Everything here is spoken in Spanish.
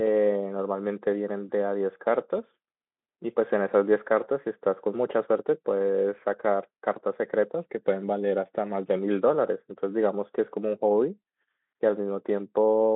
eh, normalmente vienen de a diez cartas y pues en esas diez cartas si estás con mucha suerte puedes sacar cartas secretas que pueden valer hasta más de mil dólares, entonces digamos que es como un hobby que al mismo tiempo,